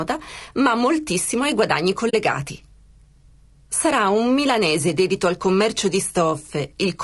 ma moltissimo ai guadagni collegati. Sarà un milanese dedito al commercio di stoffe, il